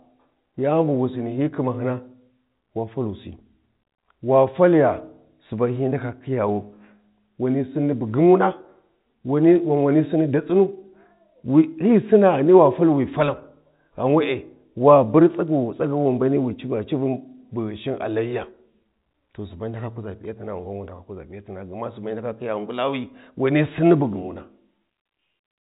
wani sinni hi khimahyina wa falusi, wa faliya suban hindake khiya wu wani sinni bu ghumuna wan wani sinni datsunu wi sinna ghani wa tal wi falau ghan we’e wa bur tsaghu tsagi wi mbani wi civa civun bu ghinshi a layiya to suban ndake kuza p’iyatina gma suban hi ndake khiya ngulawi wani sinni bu ngumuna